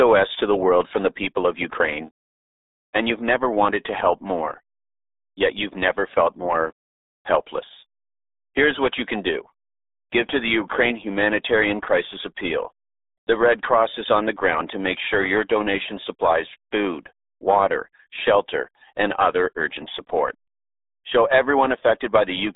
SOS to the world from the people of Ukraine. And you've never wanted to help more, yet you've never felt more helpless. Here's what you can do give to the Ukraine Humanitarian Crisis Appeal. The Red Cross is on the ground to make sure your donation supplies food, water, shelter, and other urgent support. Show everyone affected by the